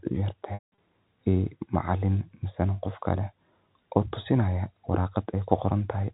iyo macalin oo tusini haayo warqad aay kuqoran tahay